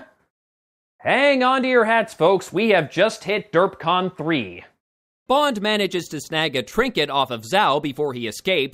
Hang on to your hats, folks. We have just hit DerpCon 3. Bond manages to snag a trinket off of Zhao before he escapes,